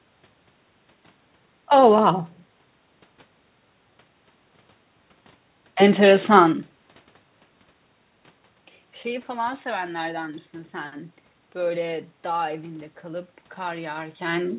Oh wow. Enteresan. Şeyi falan sevenlerden misin sen? Böyle dağ evinde kalıp kar yağarken